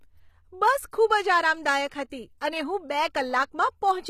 બસ ખૂબ જ આરામદાયક હતી અને હું બે કલાકમાં પહોંચી